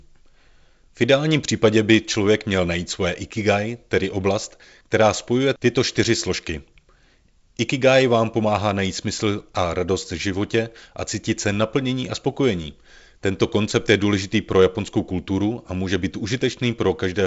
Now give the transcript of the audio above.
V ideálním případě by člověk měl najít svoje ikigai, tedy oblast, která spojuje tyto čtyři složky. Ikigai vám pomáhá najít smysl a radost v životě a cítit se naplnění a spokojení. Tento koncept je důležitý pro japonskou kulturu a může být užitečný pro každého,